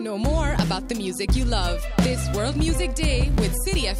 know more about the music you love this World Music Day with City